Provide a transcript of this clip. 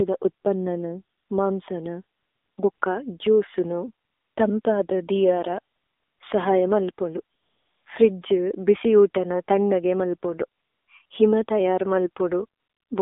ഉത്പന്നന, മാമ്സന, ബുക്ക, ജൂസുനു, തമ്പാദ ദിയാര, സഹയ മല്പുദു। ഫ്രിദ്ജി, ബിസിയുതന ഥന്നഗേ മല്പുദു। ഹിമ ഥയര് മല്പുദു।